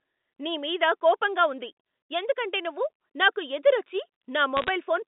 నీ మీద కోపంగా ఉంది ఎందుకంటే నువ్వు నాకు ఎదురొచ్చి నా మొబైల్ ఫోన్